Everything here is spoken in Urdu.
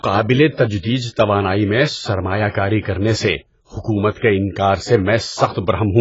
قابل تجدید توانائی میں سرمایہ کاری کرنے سے حکومت کے انکار سے میں سخت برہم